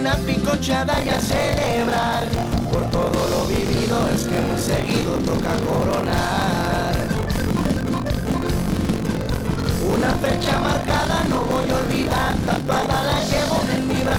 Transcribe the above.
una picochada y a celebrar Por todo lo vivido es que muy seguido toca coronar fecha marcada no voy a olvidar Tapada la llevo en mi